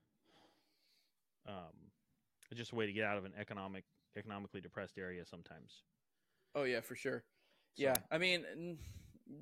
um, just a way to get out of an economic economically depressed area sometimes. Oh yeah, for sure. So. Yeah, I mean,